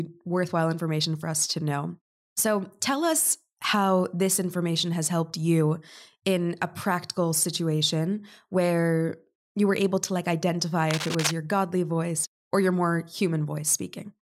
worthwhile information for us to know? So tell us how this information has helped you in a practical situation where you were able to like identify if it was your godly voice or your more human voice speaking.